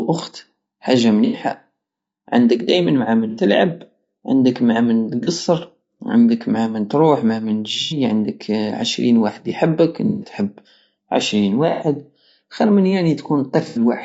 واخت حاجة مليحة عندك دايمن معا من تلعب عندك مع نت تقسر عندك معامن تروح معامن تجي عندك عشرين واحد يحبك نتى تحب عشرين واحد خير من يعني تكون نتى طفل الوحيد